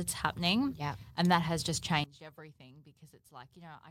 it's happening. Yeah. And that has just changed everything because it's like, you know, I